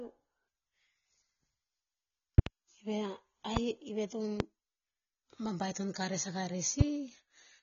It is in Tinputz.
to ive to babaiton kares akah rer sih,